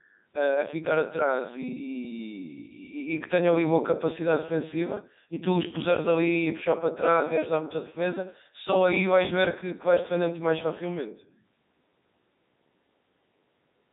a, a ficar atrás e, e- e que tenham ali boa capacidade defensiva e tu os puseres ali a puxar para trás e a ajudar muito a defesa, só aí vais ver que, que vais defender muito mais facilmente.